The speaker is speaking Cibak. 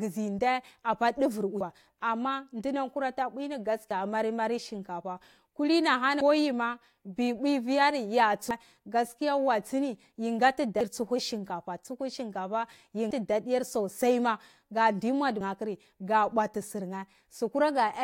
kisita ba dva uhiwa wa, amma sunam kurati uweni tzir sa mari mari shinkafani kulini hani ko yima biuwafi ani ya tsuhuye kaskiya watsini yi kati dadi tsuhuye shinkafa, hzuhu shinkafa yi kati dadiyar tsutsaima ka tai muadubuye koi ka buati tzirkye zikuara ka